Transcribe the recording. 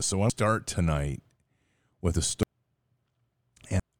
So I'm start tonight with a story. And